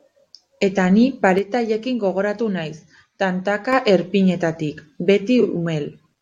Eta ni pareta haiekin gogoratu naiz, tantaka erpinetatik, beti umel.